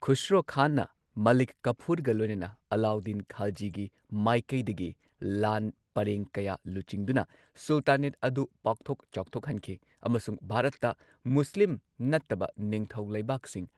ꯈꯨꯁꯔꯣ ꯈꯥꯟꯅ ꯃꯂꯤꯛ ꯀꯥꯐꯨꯔꯒ ꯂꯣꯏꯅꯅ ꯑꯂꯥꯎꯗꯗꯤꯟ ꯈꯥꯜꯖꯤꯒꯤ ꯃꯥꯏꯀꯩꯗꯒꯤ ꯂꯥꯟ ꯄꯔꯦꯡ ꯀꯌꯥ ꯂꯨꯆꯤꯡꯗꯨꯅ ꯁꯨꯜꯇꯥꯅꯦꯠ ꯑꯗꯨ ꯄꯥꯛꯊꯣꯛ ꯆꯥꯎꯊꯣꯛꯍꯟꯈꯤ ꯑꯃꯁꯨꯡ ꯚꯥꯔꯠꯇ ꯃꯨꯁꯂꯤꯝ ꯅꯠꯇꯕ ꯅꯤꯡꯊꯧ ꯂꯩꯕꯥꯛꯁꯤꯡ